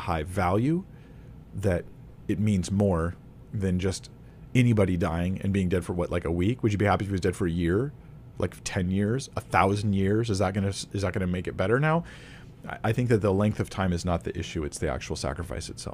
high value that it means more than just anybody dying and being dead for what, like a week? Would you be happy if he was dead for a year, like ten years, a thousand years? Is that gonna is that gonna make it better now? I, think that the length of time is not the issue; it's the actual sacrifice itself.